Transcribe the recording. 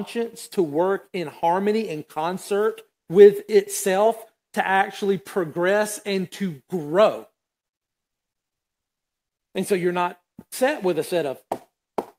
conscience to work in harmony and concert with itself to actually progress and to grow. And so you're not set with a set of.